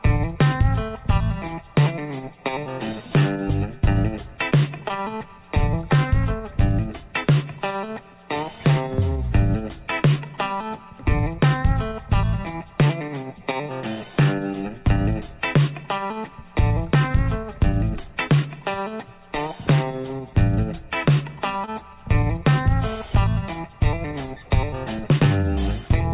you.